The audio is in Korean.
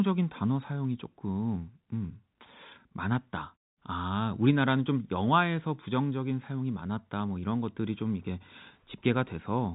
단어 사용이 조금 음, 많았다. 아, 우리나라는 좀 영화에서 부정적인 사용이 많았다. 뭐 이런 것들이 좀 이게 집계가 돼서